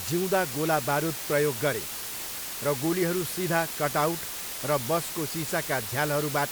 जिउँदा गोला बारुद प्रयोग गरे, र गोलीहरू सिधा कटआउट र बसको सिसाका झ्यालहरूबाट